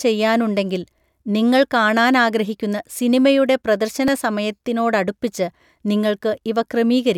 ചെയ്യാനുണ്ടെങ്കിൽ, നിങ്ങൾ കാണാൻ ആഗ്രഹിക്കുന്ന സിനിമയുടെ പ്രദർശനസമയത്തിനോടടുപ്പിച്ച് നിങ്ങൾക്ക് ഇവ ക്രമീകരിക്കാം.